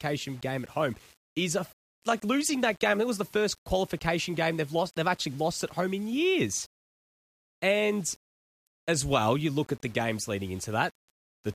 game at home is a like losing that game. It was the first qualification game they've lost. They've actually lost at home in years. And as well, you look at the games leading into that. The